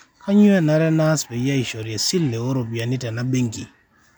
kainyoo enare naas peyie aishori esile oo ropiyani tena benki